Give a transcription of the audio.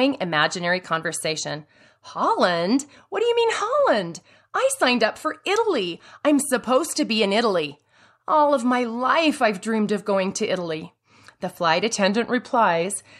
imaginary conversation Holland? What do you mean, Holland? I signed up for Italy. I'm supposed to be in Italy. All of my life I've dreamed of going to Italy. The flight attendant replies,